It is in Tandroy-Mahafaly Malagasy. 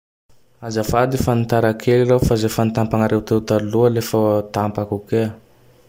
Azafady fa nintara kely raho fa ze nitapagnareo teo taloha le fa tampako kea.